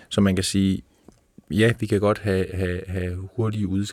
så man kan sige, ja, vi kan godt have, have, have hurtige